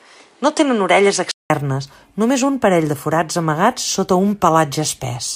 No tenen orelles externes, només un parell de forats amagats sota un pelatge espès.